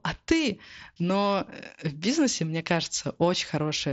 а ты. Но э, в бизнесе, мне кажется, очень хорошее